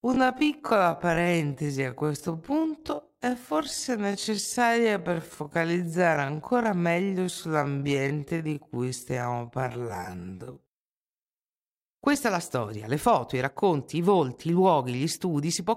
Una piccola parentesi a questo punto è forse necessaria per focalizzare ancora meglio sull'ambiente di cui stiamo parlando. Questa è la storia, le foto, i racconti, i volti, i luoghi, gli studi si può